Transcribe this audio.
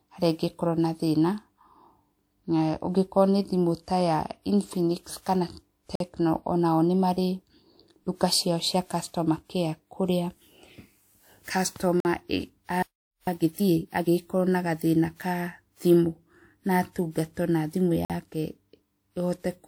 harĩa ĩngĩkorwo na thĩna, ũngĩkorwo nĩ thimũ ta ya Infinix kana Tecno onao nĩ marĩ nduka ciao cia customer care kũrĩa customer angĩthiĩ angĩgĩkorwo na gathĩna ga thimũ, na atungatwo na thimũ yake ĩhote